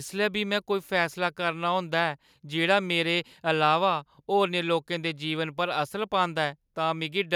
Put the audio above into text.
जिसलै बी में कोई फैसला करना होंदा ऐ जेह्ड़ा मेरे अलावा होरनें लोकें दे जीवनै पर असर पांदा ऐ तां मिगी